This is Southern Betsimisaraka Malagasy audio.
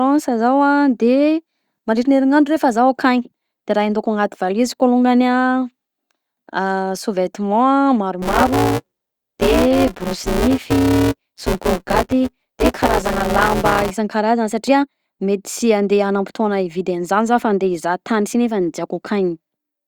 France zaho a, mandritra ny herignandro nefa zaho ankagny, ny raha hindaoko agnaty valiziko alongany a sous vetement a maromaro, de borosy nify, sy ny kolgaty de karazana lamba isan-karazany mety tsy handeha hanam-potoagna hividy anzany zah fa andeha hizaha tany si nefa ny diako ankagny.